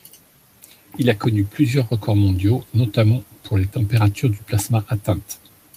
Il a connu plusieurs records mondiaux, notamment pour les températures du plasma atteintes.